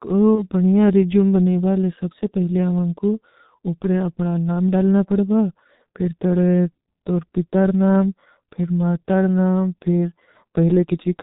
ବନିଯା ରିଜ୍ଯୂମ ବନେବା ଲେ, ସବସେ ପହଲେ ହମାଂକୋ ଉପରେ ଅପଡା ନାମ ଡାଲନା ପଡବା। ଫିର ତର ତୋର ପିତାର ନାମ, ଫିର ମାତାର ନାମ, ଫିର ପହଲେ କିଛୀ